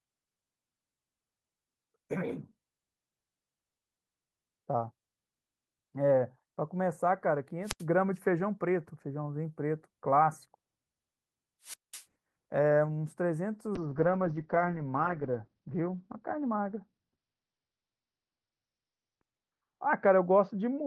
Tá. É, para começar, cara, 500 gramas de feijão preto, feijãozinho preto clássico. É, uns 300 gramas de carne magra, viu? Uma carne magra. Ah, cara, eu gosto de